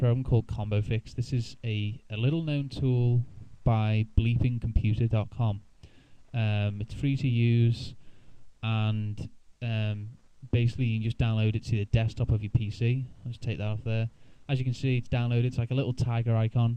program called ComboFix. This is a, a little known tool by bleepingcomputer.com. Um, it's free to use and um, basically you can just download it to the desktop of your PC. I'll just take that off there. As you can see it's downloaded, it's like a little tiger icon.